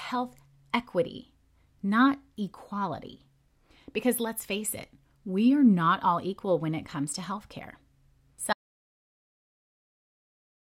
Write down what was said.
health equity, not equality. Because let's face it, we are not all equal when it comes to healthcare. Some